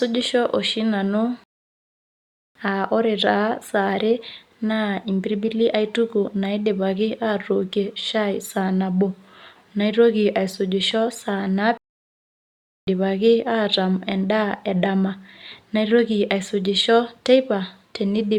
Asujisho nanu aa ore saa are naa impirbili aituku naidipaki aatookie shaai saa nabo naitoki aisujisho saa naapishana edipaki ataam endaa edama naitoki aisujisho teipa tenidipi